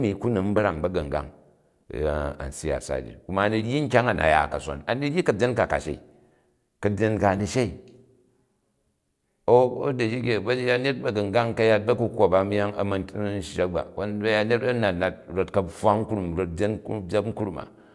ku ni n brang bagnugay a siyasa ji kuma a ni ryi ukyang a na ya kason, ani vyi kabyen ka ka shei, ka̱byen ka a ni dhei a̱u koda shike ba̱nyenyet ba̱ga̱ngang ka̱yat ba̱ku kwo ba myang a̱ ma̱ shyak ba rot baya nyet a̱ nat nat rot ka̱pfwa krum rot byep krun a